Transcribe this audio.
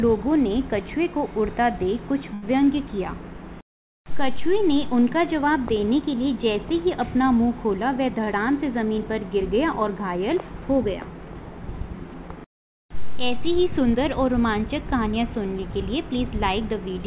लोगों ने कछुए को उड़ता देख कुछ व्यंग्य किया कछुए ने उनका जवाब देने के लिए जैसे ही अपना मुंह खोला वह धड़ाम से ज़मीन पर गिर गया और घायल हो गया ऐसी ही सुंदर और रोमांचक कहानियाँ सुनने के लिए प्लीज़ लाइक द वीडियो